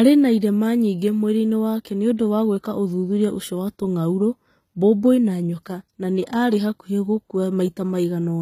Arĩ na irema nyingĩ mwĩrĩ-inĩ wake nĩ ũndũ wa gũĩka ũthuthuria ucio wa tũng'aurũ, mbũmbũĩ na nyoka, na nĩ arĩ hakuhĩ gũkua maita maigana